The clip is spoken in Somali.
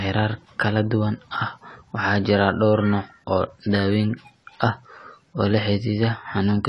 heerar kala duwan ah Waxaa jira dhawr nooc oo daaweyn ah oo la xidhiidha xanuunka